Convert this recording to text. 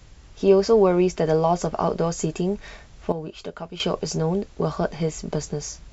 he also worries that the loss of outdoor seating for which the coffee shop is known will hurt his business